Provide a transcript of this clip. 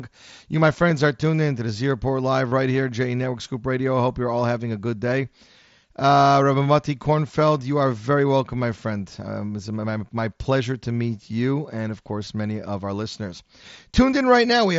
You, my friends, are tuned in to the Zero Port Live right here, J Network Scoop Radio. I hope you're all having a good day. Uh, Rabbi Mati Kornfeld, you are very welcome, my friend. Um, it's my, my, pleasure to meet you and, of course, many of our listeners. Tuned in right now, we